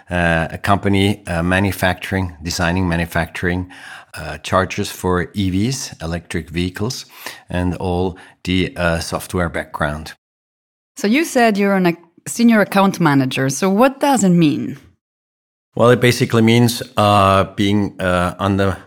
uh, a company uh, manufacturing, designing, manufacturing uh, chargers for EVs, electric vehicles, and all the uh, software background. So you said you're a senior account manager. So what does it mean? Well, it basically means uh, being on the